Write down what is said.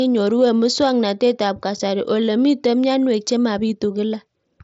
inyoru eng' muswog'natet ab kasari ole mito mianwek che mapitu kila